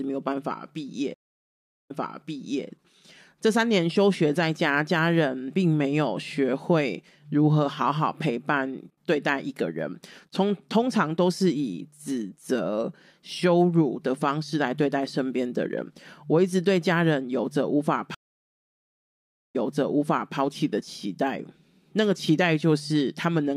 没有办法毕业。这三年休学在家，家人并没有学会如何好好陪伴对待一个人，从通常都是以指责羞辱的方式来对待身边的人。我一直对家人有着无法抛弃的期待。那个期待就是他们能